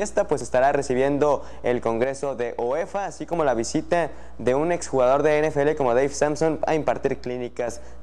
fiesta, pues estará recibiendo el Congreso de OEFA, así como la visita de un exjugador de NFL como Dave Sampson a impartir clínicas